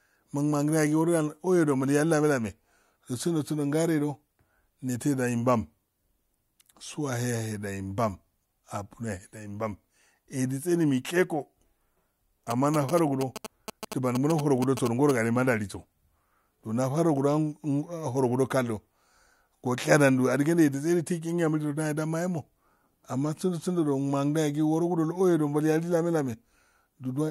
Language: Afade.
munang ikodo manganyo leme-lame sindo sindodo ngaredo nesedo imban sowahe yahe imban afuro yahe imban edise do mishe go amma nafaro gade ma ndaliso ndo nafaragudo horogu kal do osledan nyamilido amma sindo sindo du mangayo gi worogudo ikoyodo mulyali lame lu dunku